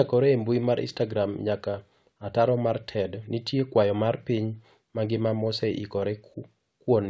Kochakore e mbui mar istagram nyaka ataro mar TED, nitie kwaya mar piny mangima mose ikore kuon